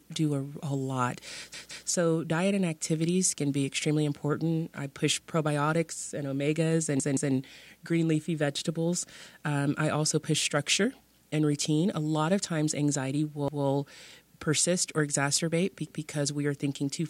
do a, a lot. So diet and activities can be extremely important. I push probiotics and omegas and green leafy vegetables. Um, I also push structure and routine. A lot of times anxiety will persist or exacerbate because we are thinking too